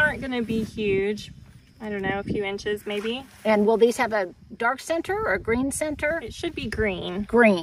aren't going to be huge, I don't know, a few inches maybe. And will these have a dark center or a green center? It should be green. Green.